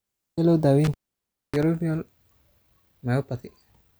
Sidee loo daweyn scapupoperoneal myopathy?